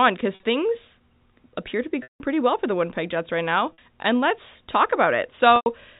on because things appear to be pretty well for the Winnipeg Jets right now. And let's talk about it. So,